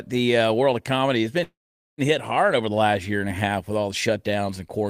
the uh, world of comedy has been hit hard over the last year and a half with all the shutdowns and